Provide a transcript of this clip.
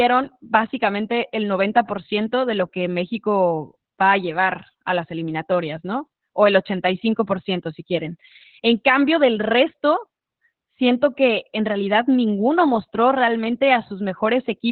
vieron básicamente el 90% de lo que México va a llevar a las eliminatorias, ¿no? O el 85% si quieren. En cambio del resto, siento que en realidad ninguno mostró realmente a sus mejores